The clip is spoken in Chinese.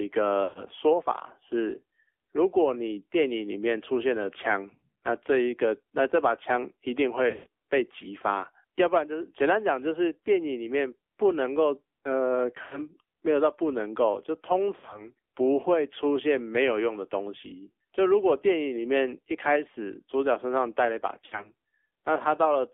一个说法是，如果你电影里面出现了枪，那这一个那这把枪一定会被激发，要不然就是简单讲就是电影里面不能够呃可能。没有到不能够，就通常不会出现没有用的东西。就如果电影里面一开始主角身上带了一把枪，那他到了